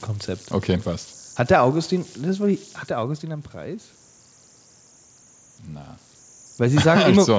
Okay, passt. Hat der Augustin, das war die, hat der Augustin einen Preis? Na. Weil sie sagen, immer, also.